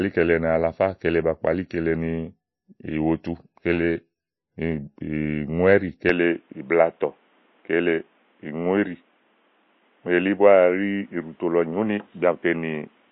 kele ni alafá, kele ba kpalí kele ni ìwotu kele ìŋúɛ́ɖì, kele, ìblatɔ, kele, ìŋúéɖì elí búá ɛɖí íɖì lɔ nyi úni bìà bù tè nì